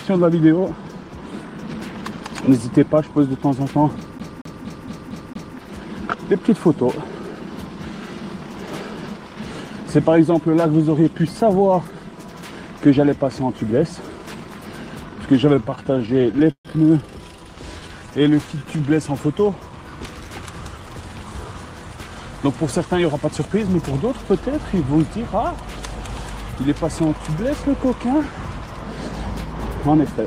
de la vidéo. N'hésitez pas, je pose de temps en temps des petites photos. C'est par exemple là que vous auriez pu savoir que j'allais passer en tubeless. Parce que j'avais partagé les pneus et le kit tubeless en photo. Donc pour certains, il n'y aura pas de surprise, mais pour d'autres, peut-être, ils vont se dire Ah, il est passé en tubeless le coquin. En effet,